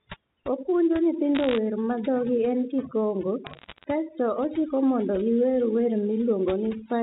Opuonjo nyithindo wer ma dhogi en Kikongo, kae to ochiko mondo giwer wer miluongo ni